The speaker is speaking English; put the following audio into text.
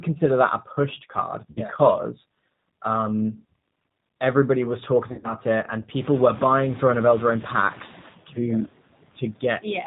consider that a pushed card yeah. because. Um, everybody was talking about it, and people were buying Throne of Eldraine packs to yeah. to get yeah.